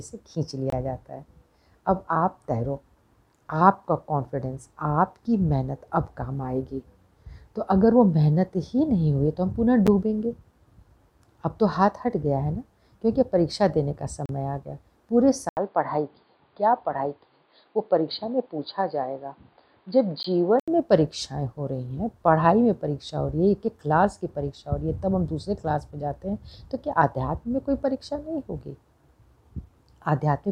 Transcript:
से खींच लिया जाता है अब आप तैरो आपका कॉन्फिडेंस आपकी मेहनत अब काम आएगी तो अगर वो मेहनत ही नहीं हुई तो हम पुनः डूबेंगे अब तो हाथ हट गया है ना क्योंकि परीक्षा देने का समय आ गया पूरे साल पढ़ाई की क्या पढ़ाई की वो परीक्षा में पूछा जाएगा जब जीवन में परीक्षाएं हो रही हैं पढ़ाई में परीक्षा हो रही है एक एक क्लास की परीक्षा हो रही है तब हम दूसरे क्लास में जाते हैं तो क्या आध्यात्म में कोई परीक्षा नहीं होगी आध्यात्मिक